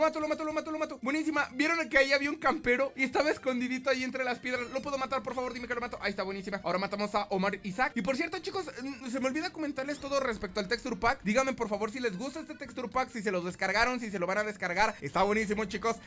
mato, lo mato, lo mato, lo mato. Buenísima. ¿Vieron que ahí había un campero? Y estaba escondidito ahí entre las piedras. ¿Lo puedo matar? Por favor, dime que lo mato. Ahí está, buenísima. Ahora matamos a Omar Isaac. Y por cierto, chicos, se me olvida comentarles todo respecto al texture pack. Díganme, por favor, si les gusta este texture pack, si se los descargaron, si se lo van a descargar. Está buenísimo, chicos.